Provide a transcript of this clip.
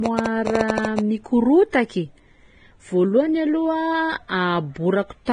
armoara mikorotaky: voalohany aloha aborako